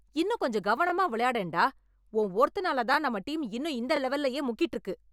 இன்னும் கொஞ்சம் கவனமா விளையாடேன் டா! உன் ஒருத்தனாலத் தான் நம்ம டீம் இன்னும் இந்த லெவல்லியே முக்கிட்டு இருக்கு!